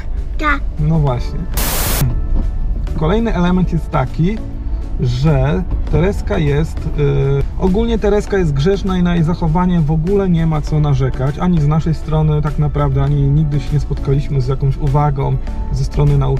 Tak. No właśnie. Kolejny element jest taki, że Tereska jest... Yy, ogólnie Tereska jest grzeczna i na jej zachowanie w ogóle nie ma co narzekać. Ani z naszej strony tak naprawdę, ani nigdy się nie spotkaliśmy z jakąś uwagą ze strony